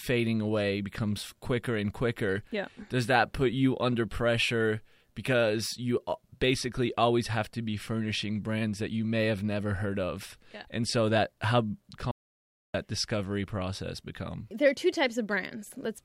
fading away becomes quicker and quicker. Yeah. Does that put you under pressure because you uh, basically always have to be furnishing brands that you may have never heard of? Yeah. And so that how complicated that discovery process become? There are two types of brands. Let's